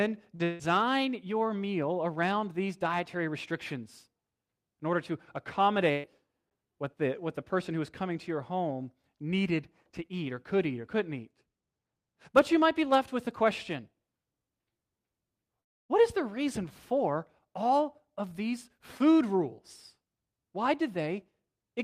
then design your meal around these dietary restrictions in order to accommodate what the, what the person who was coming to your home needed to eat or could eat or couldn't eat. But you might be left with the question what is the reason for all of these food rules? Why do they